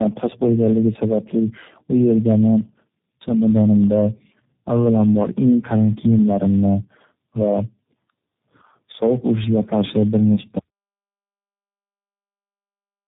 past bo'lganligi sababli u yerga men chamadonimda avvalambor eng qalin kiyimlarimni va sovuq urishiga qarshi bir nechta bo'lardim.